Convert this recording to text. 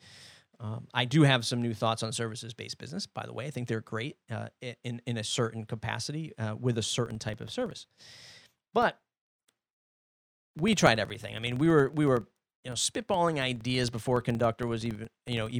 Um, I do have some new thoughts on services based business, by the way. I think they're great uh, in, in a certain capacity uh, with a certain type of service. But we tried everything. I mean, we were, we were you know spitballing ideas before conductor was even you know even